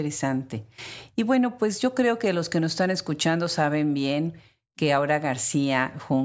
interesante. Y bueno, pues yo creo que los que nos están escuchando saben bien que ahora García